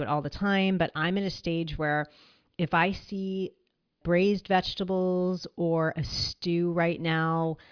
it all the time, but I'm at a stage where if I see braised vegetables or a stew right now,